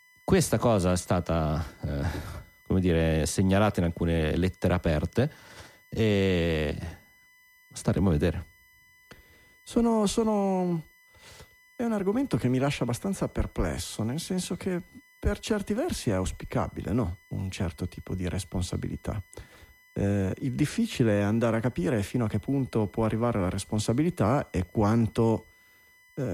questa cosa è stata, eh, come dire, segnalata in alcune lettere aperte e staremo a vedere. Sono, sono... È un argomento che mi lascia abbastanza perplesso, nel senso che per certi versi è auspicabile, no? Un certo tipo di responsabilità. Eh, il difficile è andare a capire fino a che punto può arrivare la responsabilità e quanto...